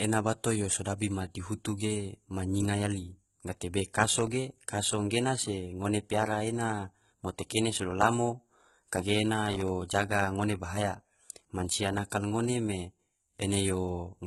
ena bato yo sodabi madihutu ge ma nyinga yali, gatebe kaso ge, kaso gena se ngone piara ena mote kene sado lamo kage ena yo jaga ngone bahaya, mansia nakal ngone me ene yo